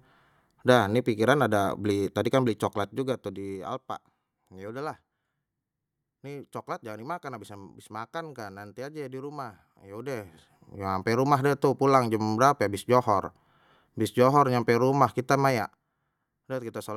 nah ini pikiran ada beli tadi kan beli coklat juga atau di alfa ya udahlah, nih coklat jangan dimakan habisan habis makan kan nanti aje di rumah, ya udeh ampe rumah deh tuh pulang jam berapa habis johor habis johor nyampe rumah kita mah ya, dah kita sholat